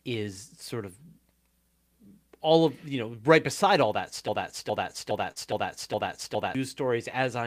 is sort of all of you know right beside all that stuff news stories as